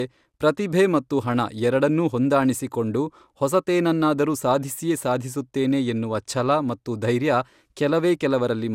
ಪ್ರತಿಭೆ ಮತ್ತು ಹಣ ಎರಡನ್ನೂ ಹೊಂದಾಣಿಸಿಕೊಂಡು ಹೊಸತೇನನ್ನಾದರೂ ಸಾಧಿಸಿಯೇ ಸಾಧಿಸುತ್ತೇನೆ ಎನ್ನುವ ಛಲ ಮತ್ತು ಧೈರ್ಯ ಕೆಲವೇ ಕೆಲವರಲ್ಲಿ